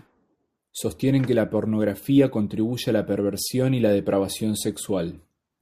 Sostienen que la pornografía contribuye a la perversión y la depravación sexual.